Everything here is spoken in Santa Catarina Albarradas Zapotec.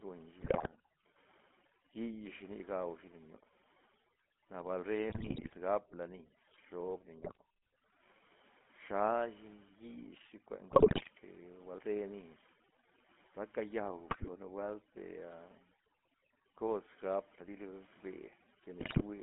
ruishi rllil shi shinic gau shi leñu na bal re nis gapla nis shop leñu rshal shi ryi shi cue ngoch que bal re nis ba callau shi o nubuelt tea cos gapla tila gac be chine che huila